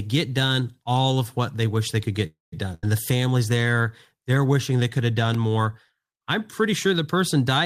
get done all of what they wish they could get done? And the families there, they're wishing they could have done more. I'm pretty sure the person died